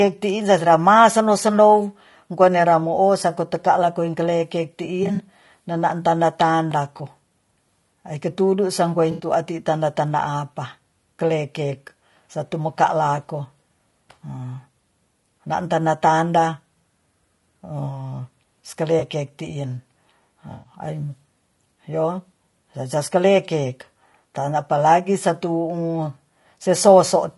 tiizaz nama sendow-sendow guenamo ruu sakoteka langkoe kelekek tiin na a tanda-tanda ko ai ketudu sampoin tuati tanda-tanda apah klekek satu moka lako nda tanda-tanda sklekek tiin jajaz klekek tanyapalagi satu sesoso